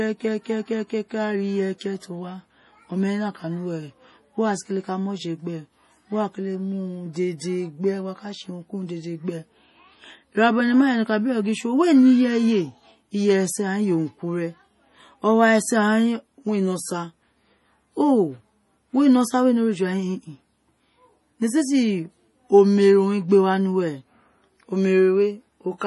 kẹkẹkẹ à ri irẹyé ki irẹyé ti o wa oma wé nọkan a si kele ka mu ọjẹ gbéè uwẹ awun à si kéle mu urun dede gbéè gba ka sé urun dede gbéè ira bobo ni uwe ẹnẹ ka biro gin uwo irẹyé iyẹ rẹ séè o gin iye owun ku rẹ owa rẹ séè o gin owun éè nẹ osa uwo nẹ osa biri ore juloẹrẹ o gin inin nesin owun ré si oméro wé o